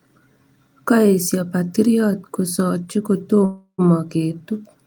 Koesyo patiryot kosochi kotomo ketup.